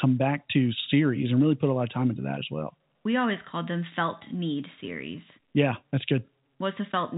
come back to series and really put a lot of time into that as well we always called them felt need series. Yeah, that's good. What's a felt